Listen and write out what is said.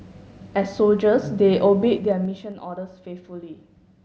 as soldiers they obeyed their mission orders faithfully